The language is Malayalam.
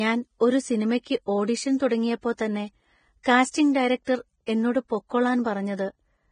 ഞാൻ ഒരു സിനിമക്ക് ഓഡിഷൻ തുടങ്ങിയപ്പോ തന്നെ കാസ്റ്റിംഗ് ഡയറക്ടർ എന്നോട് പൊക്കോളാന്‍ പറഞ്ഞത്